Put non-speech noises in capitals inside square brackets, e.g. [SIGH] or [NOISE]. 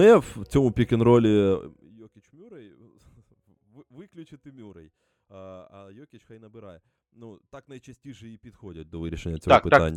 в цьому пікінролі Йокіч Мюрей [LAUGHS] виключити Мюрей, а а Йокіч хай набирає. Ну, Так найчастіше і підходять до вирішення цього так, питання.